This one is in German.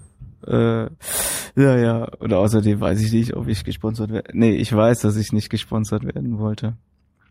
Äh, ja, ja. Und außerdem weiß ich nicht, ob ich gesponsert werde. Nee, ich weiß, dass ich nicht gesponsert werden wollte.